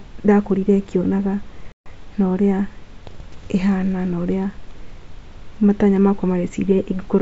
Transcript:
ndakũrire ngĩonaga na ũrĩa ĩhana na ũrĩa matanya makwa mareciria ũrĩa ĩngikorwo